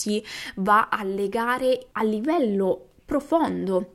si va a legare a livello profondo